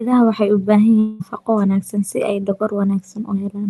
Idaha waxay u baahan nafaqo wanaagsan si ay dhogor wanaagsan u helaan.